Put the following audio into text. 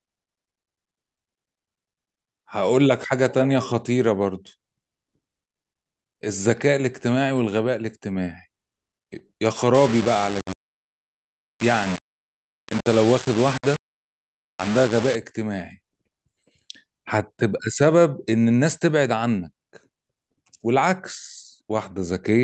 هقول لك حاجة تانية خطيرة برضو الذكاء الاجتماعي والغباء الاجتماعي يا خرابي بقى على دي يعني انت لو واخد واحدة عندها غباء اجتماعي هتبقى سبب ان الناس تبعد عنك والعكس واحدة ذكية